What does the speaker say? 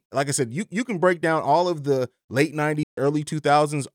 like I said, you you can break down all of the late '90s, early 2000s,